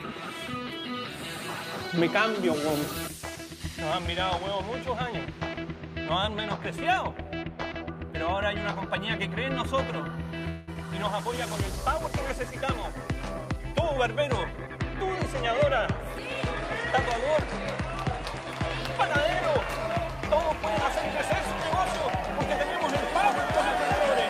Me cambio, huevo. Nos han mirado huevos muchos años. Nos han menospreciado. Pero ahora hay una compañía que cree en nosotros y nos apoya con el power que necesitamos. Tú, barbero.